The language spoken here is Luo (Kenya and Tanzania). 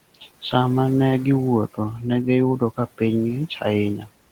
Sama ne giwuotho, ne giyudo ka piny ng'ich ahinya,